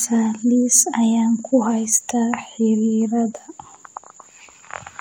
liis ayaan ku haystaa xiriirada?